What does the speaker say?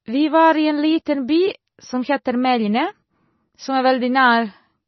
Vi var i en liten by som heter Meljine, som er veldig nær